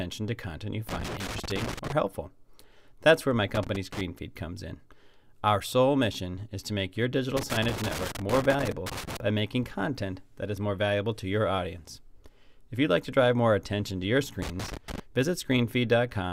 attention to content you find interesting or helpful. That's where my company ScreenFeed comes in. Our sole mission is to make your digital signage network more valuable by making content that is more valuable to your audience. If you'd like to drive more attention to your screens, Visit screenfeed.com